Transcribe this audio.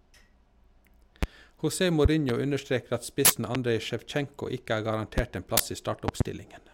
José Mourinho understreker at spissen Andrej Sjevtsjenko ikke er garantert en plass i startoppstillingen.